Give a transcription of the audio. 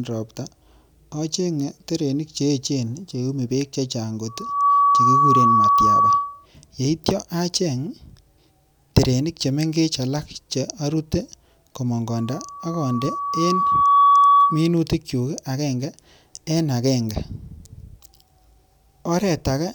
ropta, acheng'e terenik che echen che iyumi beek che chang kot kigikuren matiaba. Ye ityo acheng terenik che mengech alak che orute komong konda ak onde en minutikyuk agenge en agenge. Oret age